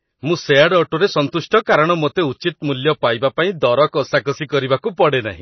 ମୁଁ ସେୟାର୍ଡ଼ ଅଟୋରେ ସନ୍ତୁଷ୍ଟ କାରଣ ମୋତେ ଉଚିତ ମୂଲ୍ୟ ପାଇବା ପାଇଁ ଦର କଷାକଷି କରିବାକୁ ପଡ଼େ ନାହିଁ।